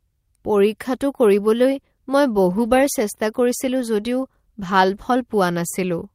পৰীক্ষাটো কৰিবলৈ মই বহুবাৰ চেষ্টা কৰিছিলোঁ যদিও ভাল ফল পোৱা নাছিলোঁ।